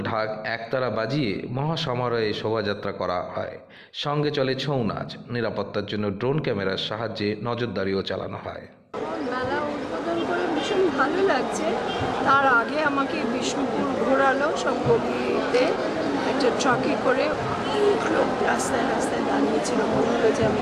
ঢাক একতারা বাজিয়ে মহাসমারোহে শোভাযাত্রা করা হয় সঙ্গে চলে ছৌ নাচ নিরাপত্তার জন্য ড্রোন ক্যামেরার সাহায্যে নজরদারিও চালানো হয় দর্শন করে ভীষণ ভালো লাগছে তার আগে আমাকে বিষ্ণুপুর ঘোরালো সব গভীরতে একটা ট্রাকে করে অনেক লোক রাস্তায় রাস্তায় দাঁড়িয়েছিল বললো যে আমি